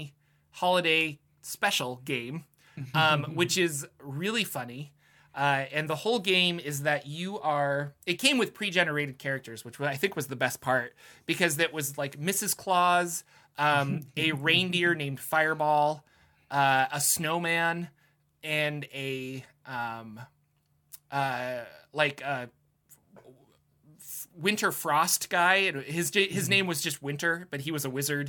holiday special game, um, which is really funny. Uh, and the whole game is that you are. It came with pre-generated characters, which I think was the best part because that was like Mrs. Claus, um, a reindeer named Fireball, uh, a snowman, and a um, uh, like a uh, Winter Frost guy. His his mm-hmm. name was just Winter, but he was a wizard.